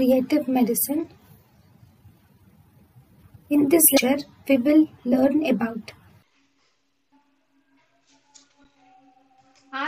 Creative Medicine. In this lecture, we will learn about